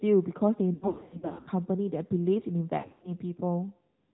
you because they know that you are a company that believe in investing in people